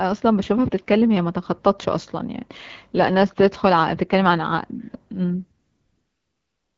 اصلا بشوفها بتتكلم هي ما تخططش اصلا يعني لا ناس بتدخل ع... بتتكلم عن عقد مم.